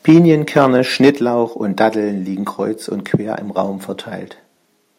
Pinienkerne, Schnittlauch und Datteln liegen kreuz und quer im Raum verteilt.